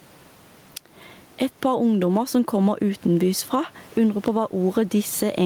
Et par ungdommer som kommer utenbysfra undrer på hva ordet disse